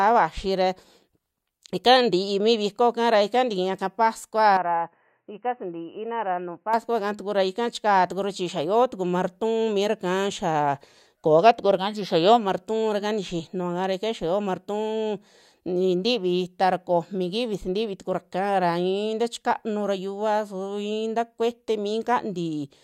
vaxira ika ntii mi viko kara ika tikiyaka pascua ra, ika sintiina ra nu pascuaka tukura ika chika tukura chi xaa yoo tuku marton miraka, xia koo katukuraka chi xaa yoo marton raka nixiaka ra, ika xia yoo marton ni tivi itaa komi kifi sintivi tukara kaara i'inta chikanura yuvao su i'in ta cuete mii kaanti,